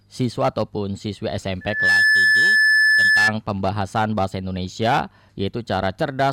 siswa ataupun siswi SMP kelas 7 tentang pembahasan bahasa Indonesia yaitu cara cerdas